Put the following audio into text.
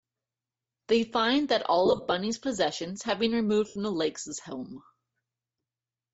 They find that all of Bunny's possessions have been removed from the Lakes' home.